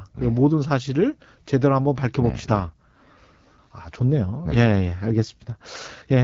네. 그리고 네. 모든 사실을 제대로 한번 밝혀봅시다. 네, 네. 아, 좋네요. 네. 예, 예, 알겠습니다. 예,